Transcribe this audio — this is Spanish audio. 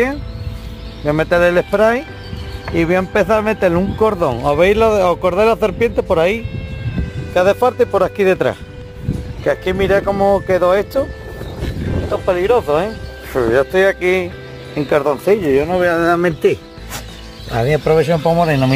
bien. Voy a meter el spray y voy a empezar a meterle un cordón. ¿Os veis de cordero la serpiente por ahí? Cada parte por aquí detrás. Que aquí mira cómo quedó esto. Esto es peligroso, ¿eh? Pues yo estoy aquí en cardoncillo, yo no voy a mentir. Había aprovechado por moreno,